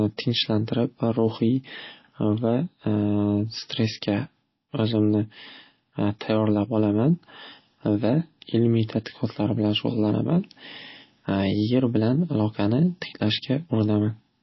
tinchlantirib ruhiy va stressga o'zimni tayyorlab olaman va ilmiy tadqiqotlar bilan shug'illanaman yer bilan aloqani tiklashga urinaman.